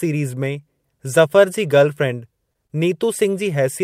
series में ज़फ़र जी girlfriend Neetu Singh जी हेसियत